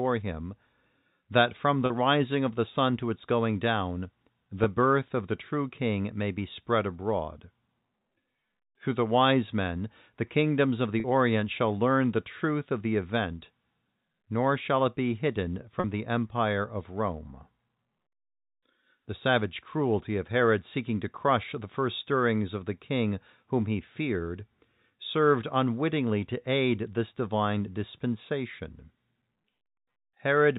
him, that from the rising of the sun to its going down, the birth of the true King may be spread abroad. Through the wise men, the kingdoms of the Orient shall learn the truth of the event, nor shall it be hidden from the empire of Rome. The savage cruelty of Herod seeking to crush the first stirrings of the king whom he feared served unwittingly to aid this divine dispensation. Herod